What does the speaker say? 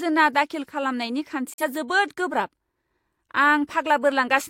खाजोना दाखिल खालामनायनि खान्थिया जोबोद गोब्राब, आं फाग्ला बोरलांगासिनो